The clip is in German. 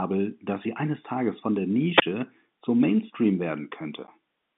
dass sie eines Tages von der Nische zum Mainstream werden könnte.